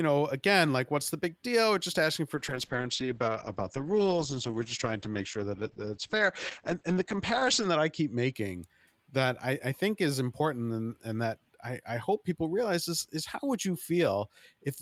know, again, like what's the big deal? We're just asking for transparency about about the rules, and so we're just trying to make sure that, it, that it's fair. And and the comparison that I keep making that I, I think is important and, and that I, I hope people realize this is how would you feel if